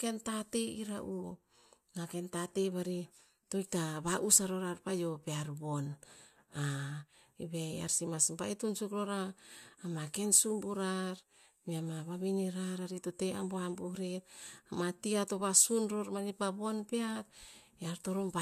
ken tateh era'u. A ken tateh vari to itah vasus aro rar pa hio pear von. eve ear sih mas baiton suk ror ama ken sumbu rar, mea ma vavine rar ari to teh ambuh, ambuh rer. Ama ti ear to vasun ror mani pa von pear, ear toro